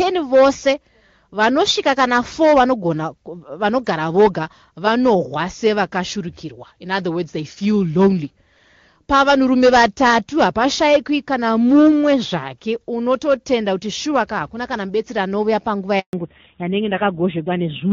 10 vose vanosvika kana 4 vanogona vanogara voga vanohwa sevakashurukirwa in other words they feel lonely pavanhurume vatatu hapashayikwi kana mumwe zvake unototenda kuti shuwa ka hakuna kana mubetsero anouya panguva yangu yandenge ndakagozhekwa nezvunhu